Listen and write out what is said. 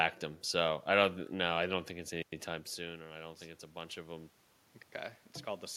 backed them. So I don't. No, I don't think it's anytime soon, and I don't think it's a bunch of them. Okay, it's called the